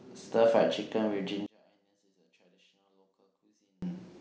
Stir Fried Chicken with Ginger Onions IS A Traditional Local Cuisine